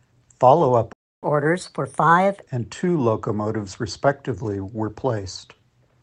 Follow-up orders for five and two locomotives respectively were placed.